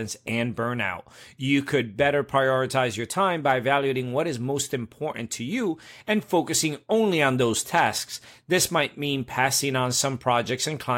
and burnout. You could better prioritize your time by evaluating what is most important to you and focusing only on those tasks. This might mean passing on some projects and clients